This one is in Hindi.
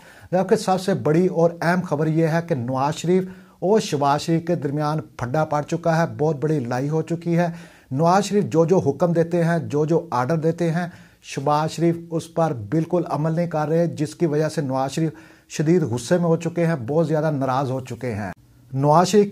जबकि सबसे बड़ी और अहम खबर यह है कि नवाज शरीफ और शबाज शरीफ के दरमियान फड्डा पड़ चुका है बहुत बड़ी लड़ाई हो चुकी है नवाज शरीफ जो जो हुक्म देते हैं जो जो आर्डर देते हैं शबाज शरीफ उस पर बिल्कुल अमल नहीं कर रहे जिसकी वजह से नवाज शरीफ शदीद गुस्से में हो चुके हैं बहुत ज़्यादा नाराज़ हो चुके हैं नवाज शरीफ